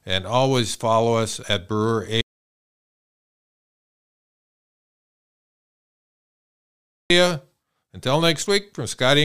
And always follow us at BrewerEggerOutdoors.com. media. Until next week, from Scotty